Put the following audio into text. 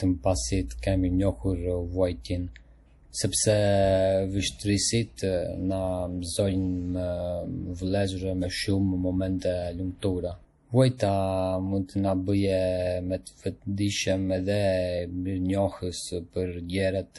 pasi të kemi njohur vuajtjen, sepse vështirësitë na mësojnë me vlerësue më shumë momentet e lumtura. Vuajtja mund të na bëjë më të vetëdijshëm edhe mirënjohës për gjërat